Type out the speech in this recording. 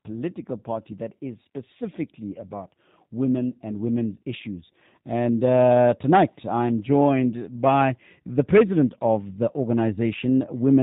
political party that is specifically about women and women's issues. And uh, tonight I'm joined by the president of the organization, Women